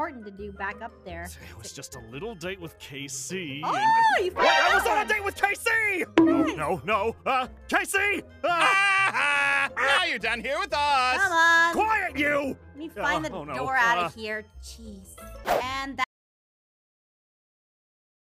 to do back up there. It was just a little date with Kacy. Oh, and... you found Wait, I was on a date with Kacy! Nice. No, no, no. Uh, Kacy! ah, uh, now you're down here with us! Come on! Quiet, you! Let me find uh, the oh, no. door out of uh, here. Jeez. And that's